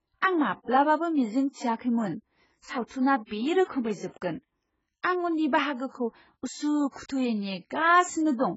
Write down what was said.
आं माब्लाबाबो मिजिं थिआखैमोन सावथुना बे रोखोमै जोबगोन। आं उननि बाहागोखौ उसुखुथुयै नेगासिनो दं!